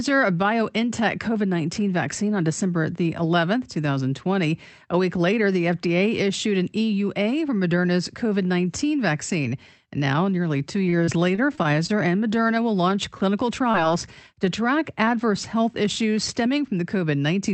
Pfizer BioNTech COVID 19 vaccine on December the 11th, 2020. A week later, the FDA issued an EUA for Moderna's COVID 19 vaccine. Now, nearly two years later, Pfizer and Moderna will launch clinical trials to track adverse health issues stemming from the COVID 19